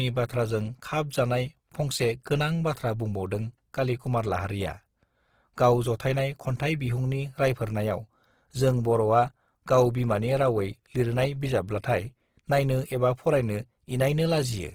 बाथ्राजों खाब जानाय फंसे गोनां बाथ्रा बुंबावदों काली कुमार लाहारीया गाव जथायनाय खन्थाइ बिहुंनि राइफोरनायाव जों बर आ गाव बिमानि रावै लिरनाय बिजाबब्लथाय नायनो एबा फरायनो इनायनो लाजियो